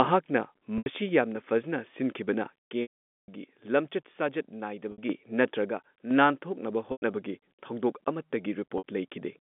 ꯃꯍꯥꯛꯅ ꯃꯁꯤ ꯌꯥꯝꯅ ꯐꯖꯅ ꯁꯤꯟꯈꯤꯕꯅ ꯀꯦꯝꯞ ꯑꯁꯤꯗꯒꯤ ꯂꯝꯆꯠ ꯁꯥꯖꯠ ꯅꯥꯏꯗꯕꯒꯤ ꯅꯠꯇ꯭ꯔꯒ ꯅꯥꯟꯊꯣꯛꯅꯕ ꯍꯣꯠꯅꯕꯒꯤ ꯊꯧꯗꯣꯛ ꯑꯃꯠꯇꯒꯤ ꯔꯤꯄꯣꯔꯠ ꯂꯩꯈꯤꯗꯦ꯫